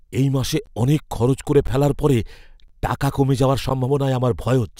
এই মাসে অনেক খরচ করে ফেলার পরে টাকা কমে যাওয়ার সম্ভাবনায় আমার ভয় হচ্ছে।